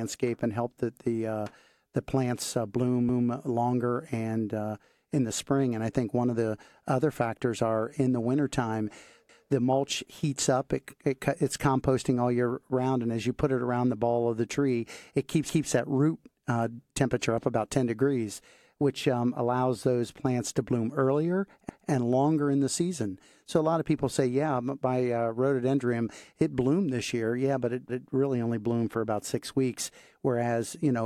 landscape and help that the the, uh, the plants uh, bloom longer and. Uh, in the spring. And I think one of the other factors are in the wintertime, the mulch heats up. It, it, it's composting all year round. And as you put it around the ball of the tree, it keeps that root uh, temperature up about 10 degrees, which um, allows those plants to bloom earlier and longer in the season. So a lot of people say, yeah, by uh, rhododendron, it bloomed this year. Yeah, but it really only bloomed for about six weeks. Whereas, you know,